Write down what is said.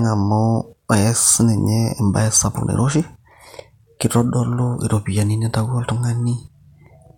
amu eas ninye mbaa sapuk oleng ,keitadolu ropiyani nintawuo oltungani ,